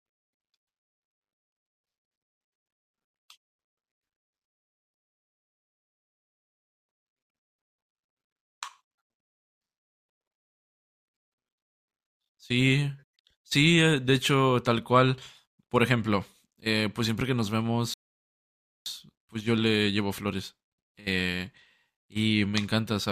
Sí, sí, eh, de hecho, tal cual, por ejemplo, eh, pues siempre que nos vemos, pues yo le llevo flores. Eh, Y me encanta